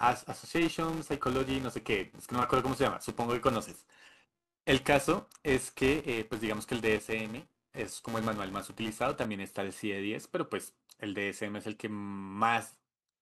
As- Association Psychology, no sé qué, es que no me acuerdo cómo se llama, supongo que conoces. El caso es que, eh, pues digamos que el DSM es como el manual más utilizado, también está el CIE diez, pero pues el DSM es el que más